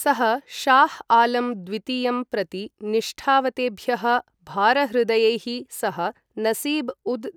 सः, शाह् आलम् द्वितीयं प्रति निष्ठावतेभ्यः भारहृदयैः सह नसीब् उद्